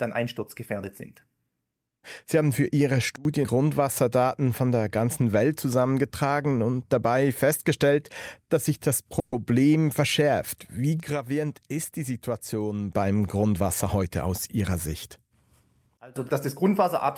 dann einsturzgefährdet sind. Sie haben für Ihre Studie Grundwasserdaten von der ganzen Welt zusammengetragen und dabei festgestellt, dass sich das Problem verschärft. Wie gravierend ist die Situation beim Grundwasser heute aus Ihrer Sicht? Also, dass das Grundwasser